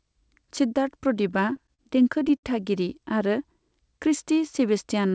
सिद्धार्थ प्रदिपआ देंखो दिथागिरि आरो क्रिस्टि सेबेस्टियाना